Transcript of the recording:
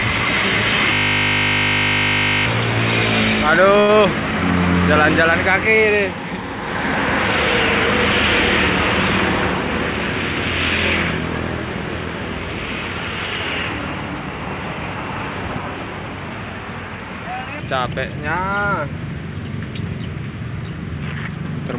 Aduh jalan-jalan kaki ini capeknya